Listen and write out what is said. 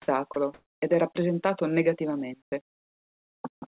spettacolo ed è rappresentato negativamente.